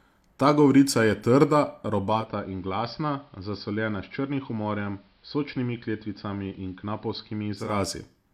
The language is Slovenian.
Ta govorica je trda, robata in glasna, zasoljena s črnim humorjem, sočnimi kletvicami in knapovskimi izrazi.